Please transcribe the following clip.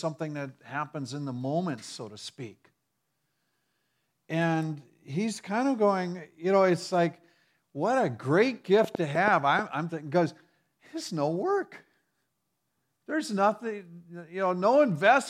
something that happens in the moment, so to speak. And he's kind of going, you know, it's like, what a great gift to have. I'm, I'm thinking, because it's no work. There's nothing, you know, no investment.